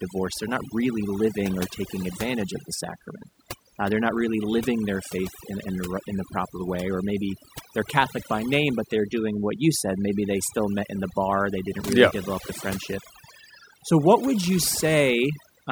divorce they're not really living or taking advantage of the sacrament uh, they're not really living their faith in, in, in the proper way or maybe they're catholic by name but they're doing what you said maybe they still met in the bar they didn't really yeah. develop the friendship so what would you say